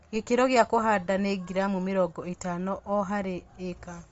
Gĩkĩro gĩa kũhanda nĩ giramu mĩrongo ĩtano o harĩ ĩka